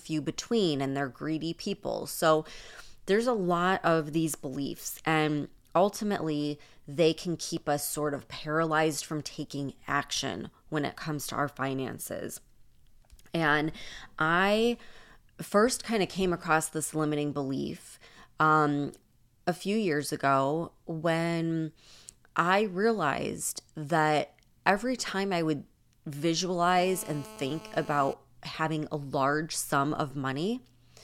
few between, and they're greedy people. So there's a lot of these beliefs, and ultimately, they can keep us sort of paralyzed from taking action when it comes to our finances. And I first kind of came across this limiting belief um, a few years ago when I realized that every time I would visualize and think about having a large sum of money,